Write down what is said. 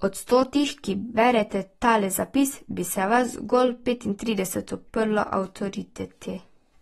Od stotih, ki berete tale zapis, bi se vas zgolj petintrideset uprlo avtoriteti.